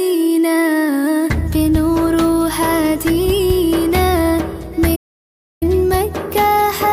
بنور هدينا من مكة